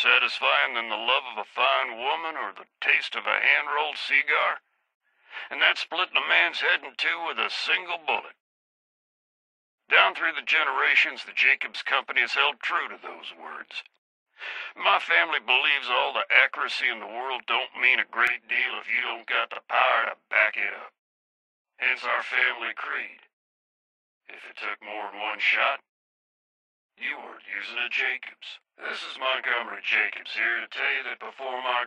satisfying than the love of a fine woman or the taste of a hand rolled cigar, and that's splitting a man's head in two with a single bullet. Down through the generations, the Jakobs Company has held true to those words. My family believes all the accuracy in the world don't mean a great deal if you don't got the power to back it up. Hence our family creed. If it took more than one shot, you weren't using a Jakobs. This is Montgomery Jakobs here to tell you that before my